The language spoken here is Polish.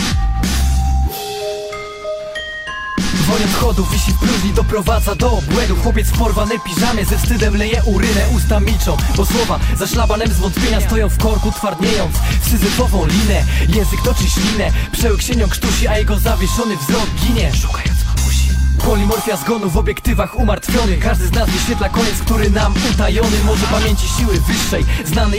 Dwojem schodów wisi w próżni, doprowadza do obłędu Chłopiec w porwanej piżamie, ze wstydem leje urynę Usta milczą, bo słowa za szlabanem zwątpienia Stoją w korku twardniejąc w syzyfową linę Język toczy ślinę, przełyk się nią krztusi A jego zawieszony wzrok ginie Szukając Polimorfia zgonu w obiektywach umartwionych Każdy z nas wyświetla koniec, który nam utajony Może pamięci siły wyższej Znany